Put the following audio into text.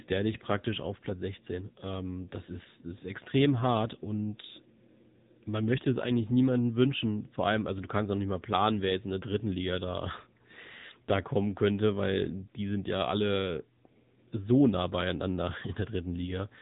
der dich praktisch auf Platz 16. Ähm, das ist, ist extrem hart und man möchte es eigentlich niemandem wünschen. Vor allem, also du kannst auch nicht mal planen, wer jetzt in der dritten Liga da, da kommen könnte, weil die sind ja alle so nah beieinander in der dritten Liga.